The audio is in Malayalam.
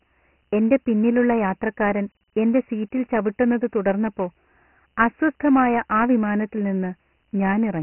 എന്‍റെ പിന്നിലുള്ള യാത്രക്കാരൻ എന്‍റെ സീറ്റിൽ ചവിട്ടുന്നത് തുടർന്നപ്പോ അസ്വസ്ഥമായ ആ വിമാനത്തിൽ നിന്ന് ഞാൻ ഇറങ്ങി